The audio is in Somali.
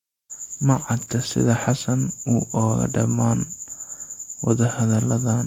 Ma cadda sida xassan u ogaa dhammaan wada-hadalladan.